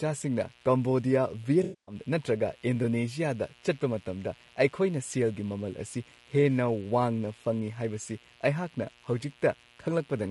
ꯃꯆꯥꯁꯤꯡꯅ Cambodia, Vietnam ꯅꯠꯇ꯭ꯔꯒ ꯏꯟꯗꯣꯅꯦꯁꯤꯌꯥꯗ ꯆꯠꯄ ꯃꯇꯝꯗ ꯑꯩꯈꯣꯏꯅ ꯁꯦꯜꯒꯤ ꯃꯃꯜ ꯑꯁꯤ ꯍꯦꯟꯅ ꯋꯥꯡꯅ ꯐꯪꯉꯤ ꯍꯥꯏꯕꯁꯤ ꯑꯩꯍꯥꯛꯅ ꯍꯧꯖꯤꯛꯇ ꯈꯪꯂꯛꯄꯗ